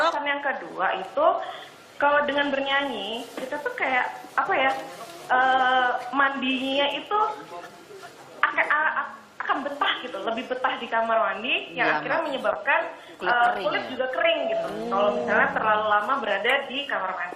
alasan yang kedua itu kalau dengan bernyanyi kita tuh kayak apa ya? Eh, mandinya itu akan betah gitu lebih betah di kamar mandi yang iya, akhirnya menyebabkan kulit eh, ya? juga kering gitu hmm. kalau misalnya terlalu lama berada di kamar mandi